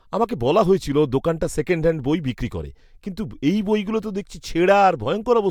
আমাকে বলা হয়েছিল দোকানটা সেকেন্ডহ্যান্ড বই বিক্রি করে, কিন্তু এই বইগুলো তো ছেঁড়া আর ভয়ঙ্কর